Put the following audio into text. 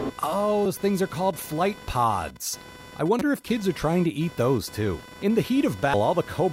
Oh, those things are called flight pods. I wonder if kids are trying to eat those too. In the heat of battle, all the Cobra